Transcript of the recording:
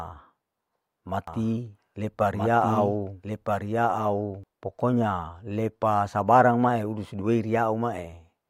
mati lepa riya au, pokonya lepa sabarang mae hudusudu riau mae,